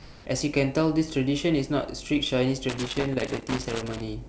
as you can tell this tradition is not A strict Chinese tradition like the tea ceremony